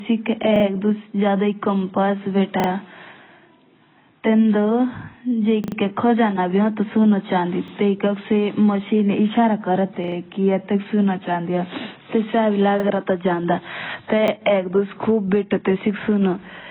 तेसिक एक दस जदयी कम्पास भेटन टेंडो जेयिके खगना भी होन। सुनो चाँदी तो तैयिकोक से मशीन एसारा कोरो ते की एतेक सुनो चाँदी माननीय।